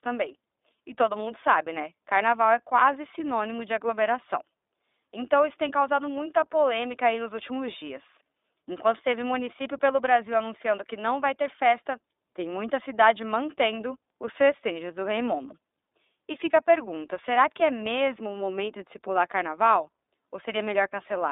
também. E todo mundo sabe, né? Carnaval é quase sinônimo de aglomeração. Então isso tem causado muita polêmica aí nos últimos dias. Enquanto teve município pelo Brasil anunciando que não vai ter festa, tem muita cidade mantendo os festejos do Rei Momo. E fica a pergunta: será que é mesmo o momento de se pular carnaval? Ou seria melhor cancelá-lo?